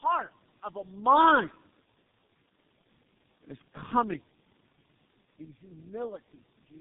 heart, of a mind that is coming in humility to